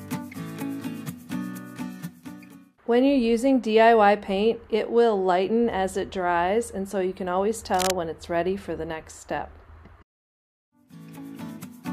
When you're using DIY paint, it will lighten as it dries and so you can always tell when it's ready for the next step.